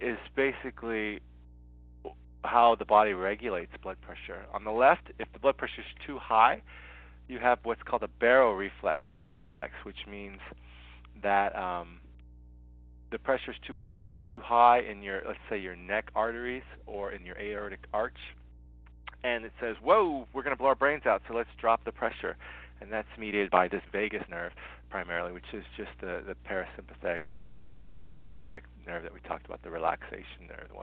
is basically how the body regulates blood pressure. On the left, if the blood pressure is too high, you have what's called a baroreflex, which means that um, the pressure is too high in your, let's say, your neck arteries or in your aortic arch, and it says, "Whoa, we're going to blow our brains out, so let's drop the pressure," and that's mediated by this vagus nerve primarily, which is just the, the parasympathetic nerve that we talked about, the relaxation nerve, the one